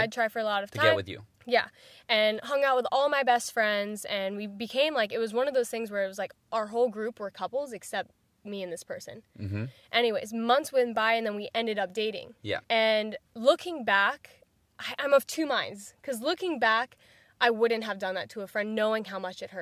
tried for a lot of to time. To get with you. Yeah. And hung out with all my best friends and we became like it was one of those things where it was like our whole group were couples except me and this person. Mm-hmm. Anyways, months went by and then we ended up dating. Yeah. And looking back, I, I'm of two minds because looking back, I wouldn't have done that to a friend knowing how much it hurt